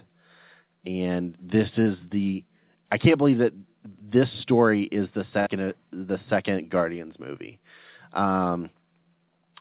And this is the, I can't believe that this story is the second, the second Guardians movie. Um,